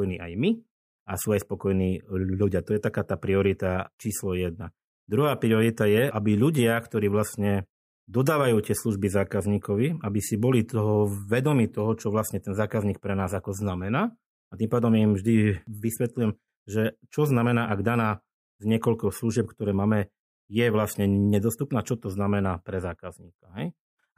aj my a sú aj spokojní ľudia. To je taká tá priorita číslo jedna. Druhá priorita je, aby ľudia, ktorí vlastne dodávajú tie služby zákazníkovi, aby si boli toho vedomi toho, čo vlastne ten zákazník pre nás ako znamená. A tým pádom im vždy vysvetľujem, že čo znamená, ak daná z niekoľko služieb, ktoré máme, je vlastne nedostupná, čo to znamená pre zákazníka. Hej? A